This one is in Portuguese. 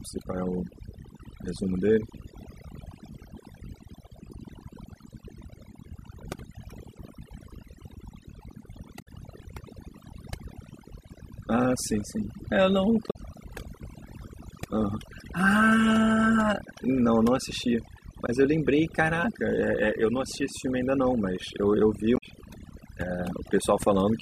qual é o, o resumo dele? Ah, sim, sim. É, não, não tô Aham. Ah, não, não assisti. Mas eu lembrei, caraca, é- é, eu não assisti esse filme ainda não, mas eu, eu vi O pessoal falando que